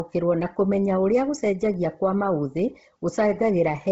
na kũmenya ũrĩa gũcenjia kwa maũthĩ gũcangagĩra he